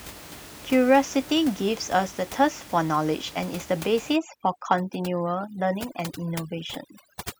curiosity gives us the thirst for knowledge and is the basis for continual learning and innovation